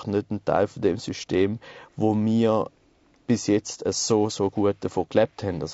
nicht ein Teil von dem System, wo wir bis jetzt so, so gut davon gelebt haben. Also